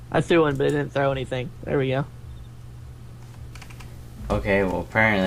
I threw one, but it didn't throw anything. There we go. Okay, well apparently